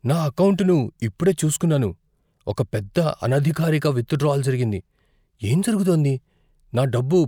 నా ఎకౌంటును ఇప్పుడే చూసుకున్నాను, ఒక పెద్ద, అనధికారిక విత్‌డ్రాయల్ జరిగింది. ఏం జరుగుతోంది? నా డబ్బు